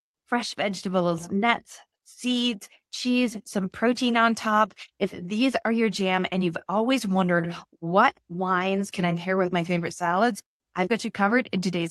fresh vegetables, nuts, seeds, cheese, some protein on top. If these are your jam and you've always wondered what wines can I pair with my favorite salads, I've got you covered in today's